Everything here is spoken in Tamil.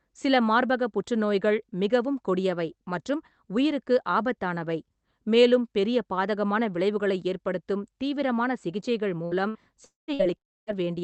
சில மார்பக புற்றுநோய்கள் மிகவும் கொடியவை மற்றும் உயிருக்கு ஆபத்தானவை, மேலும் பெரிய பாதகமான விளைவுகளை ஏற்படுத்தும் தீவிரமான சிகிச்சைகள் மூலம் சிகிச்சையளிக்கப்பட